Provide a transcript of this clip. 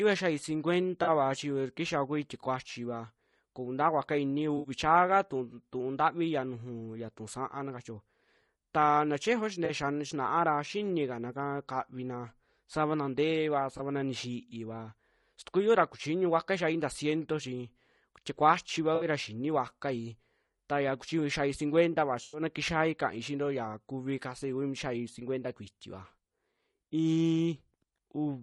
kua kixiaai cincuenta va chi yu ya kixaa kua kuii tiee kuachiva koo kuntaa kuaka inii uvii chaaka tu- tu'un ntavi nujuu ya tu'un sa'aa na kachio, ta na chieejo xintee xina'ara xini kanakaa kaviina savanaa nteeva, savanaa nixi'iva, su ta kuu yiu'ura kuchiñuu kuakuai kixiai ntaa ciento chii tie'e kuachiva xi'ini kuakuai ta'a ya kuchiñui xiaai cincuenta vaa na kixiaai kai xintoo ya kuvi kasai un xiai cincuenta kuitiva iin,